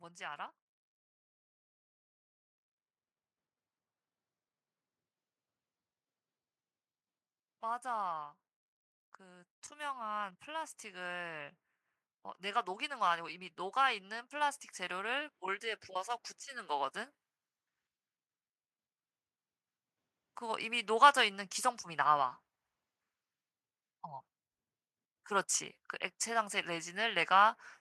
뭔지 알아? 맞아. 그 투명한 플라스틱을 어, 내가 녹이는 건 아니고 이미 녹아 있는 플라스틱 재료를 몰드에 부어서 굳히는 거거든? 그거 이미 녹아져 있는 기성품이 나와. 어, 그렇지. 그 액체 장색 레진을 내가